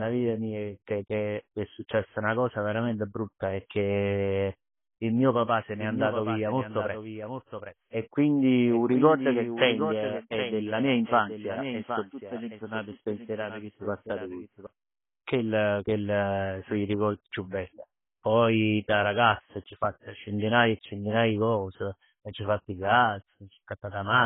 'a vita mia che che è successa 'na cosa veramente brutta, è che il mio papà se n'è andato via molto presto. E quindi 'o ricordo che tengo è della mia infanzia, 'e so tutte le giornate spensierate ch'aggia passat cu iss. Chell chell so 'e ricord chiù belli. Poi da ragazzo aggio fatt centinaia e centinaia 'e cos. Aggio fatt 'e viaggi, m'aggio accattat 'a machin,